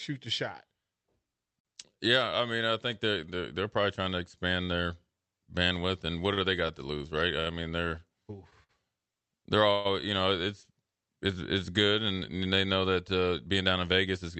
shoot the shot. Yeah, I mean, I think they're, they're, they're probably trying to expand their bandwidth, and what do they got to lose, right? I mean, they're Oof. they're all you know, it's it's it's good, and, and they know that uh, being down in Vegas is